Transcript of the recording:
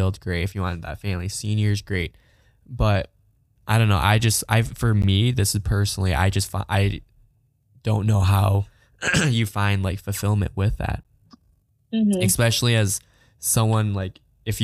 great. If you want that family seniors, great. But I don't know. I just I for me this is personally I just find, I don't know how you find like fulfillment with that, mm-hmm. especially as someone like if